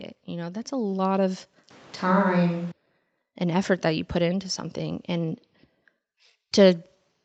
it. You know, that's a lot of time and effort that you put into something. And to